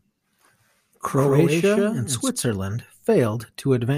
Croatia and Switzerland failed to